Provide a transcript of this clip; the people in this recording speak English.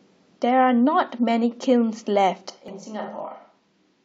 there are not many kilns left in Singapore